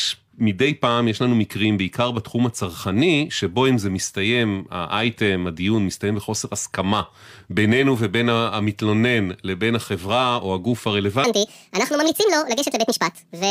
מדי פעם, יש לנו מקרים, בעיקר בתחום הצרכני, שבו אם זה מסתיים, האייטם, הדיון, מסתיים בחוסר הסכמה בינינו ובין המתלונן לבין החברה או הגוף הרלוונטי, אנחנו ממליצים לו לגשת לבית משפט ו-